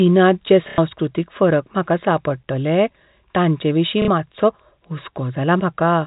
चीनांत जे संस्कृतीक फरक म्हाका सांपडटले तांचेविशीं मातसो हुसको जाला म्हाका.